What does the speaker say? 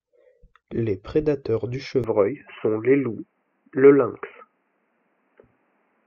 Les prédateurs du chevreuil sont les loups, le lynx.